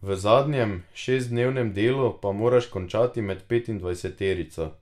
V zadnjem, šestdnevnem delu pa moraš končati med petindvajseterico.